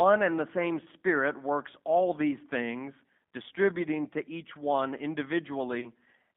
one and the same Spirit works all these things distributing to each one individually